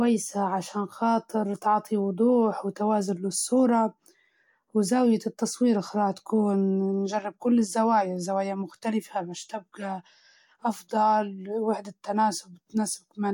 بعدين نخلي الشخص يوقف بطريقة مريحة، ونركز على تعبير وجهه، نتأكد إن الكاميرا تكون مستقرة، ممكن نحط يدي الثانية على مكان